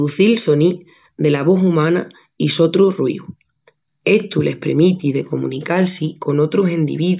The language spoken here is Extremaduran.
reproduzil sonis dela vós umana i sotrus ruíus. Estu les premiti de comunical-si con otrus endividus